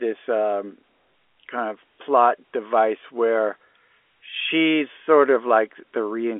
this um, kind of plot device where she's sort of like the